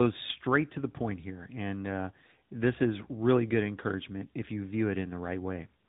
goes straight to the point here, and uh, this is really good encouragement if you view it in the right way.